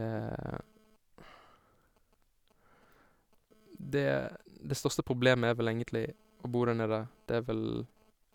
det det Det største problemet er vel egentlig å bo der nede, det er vel